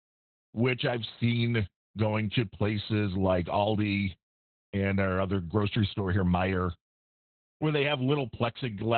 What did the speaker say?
which I've seen going to places like Aldi and our other grocery store here, Meijer, where they have little plexiglass